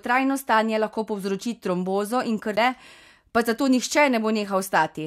dolgotrajno stanje lahko povzroči trombozo in žile, pa zato nihče ne bo nehal stati!